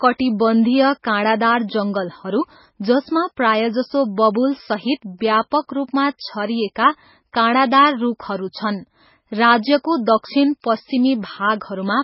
उष्णकटिबन्धीय काँडादार जङ्गलहरू, जसमा प्रायजसो बबुलसहित व्यापक रूपमा छरिएका काँडादार रूखहरू छन्, राज्यको दक्षिणपश्चिमी भागहरूमा